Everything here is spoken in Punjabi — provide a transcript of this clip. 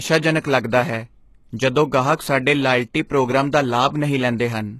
ਨਿਰਾਸ਼ਾਜਨਕ ਲੱਗਦਾ ਹੈ ਜਦੋਂ ਗਾਹਕ ਸਾਡੇ ਲਾਇਲਟੀ ਪ੍ਰੋਗਰਾਮ ਦਾ ਲਾਭ ਨਹੀਂ ਲੈਂਦੇ ਹਨ।